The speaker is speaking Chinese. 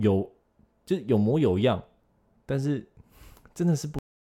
有就有模有样，但是。真的是不易，